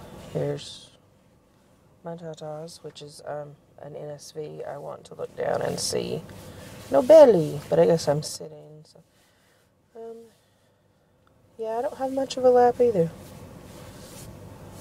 Here's my tatas, which is um, an NSV. I want to look down and see. No belly, but I guess I'm sitting. So, um, yeah, I don't have much of a lap either.